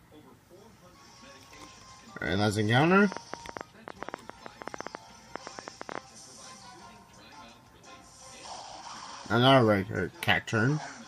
Alright, let's encounter. Another regular uh, Cacturne